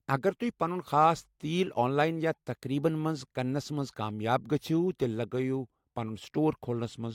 اگر تُہۍ پنُن خاص تیٖل آن لائن یا تقریبن منٛز کٕننَس منٛز کامیاب گٔسِو، تیٛلہِ لَگٲۍ یِو پنُن سٹور کھۄلنَس منٛز